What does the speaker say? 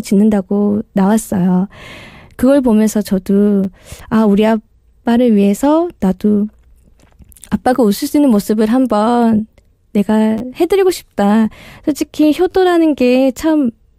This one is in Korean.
짓는다고 나왔어요. 그걸 보면서 저도 아 우리 아빠를 위해서 나도 아빠가 웃을 수 있는 모습을 한번 내가 해드리고 싶다. 솔직히 효도라는 게 참